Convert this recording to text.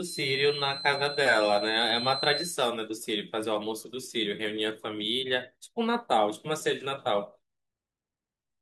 sírio na casa dela, né? É uma tradição, né, do sírio fazer o almoço do sírio, reunir a família, tipo um Natal, tipo uma ceia de Natal.